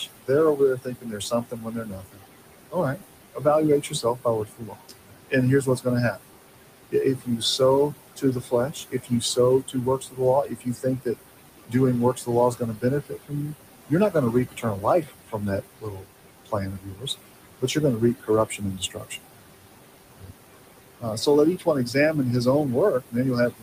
They're over there thinking they're something when they're nothing. All right, evaluate yourself by works of the law. Right. And here's what's going to happen. If you sow to the flesh, if you sow to works of the law, if you think that doing works of the law is going to benefit from you, you're not going to reap eternal life from that little plan of yours, but you're going to reap corruption and destruction. Mm-hmm. Right? Uh, so let each one examine his own work, and then he'll have reason